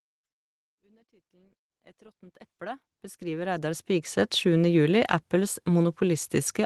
Under tittelen "Et råttent eple" beskriver Reidar Spigseth Apples monopolistiske